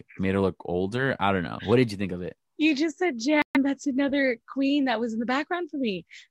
made her look older. I don't know. What did you think of it? You just said Jan. That's another queen that was in the background for me.